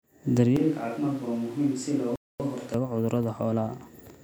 Daryeelka caafimaadku waa muhiim si looga hortago cudurrada xoolaha.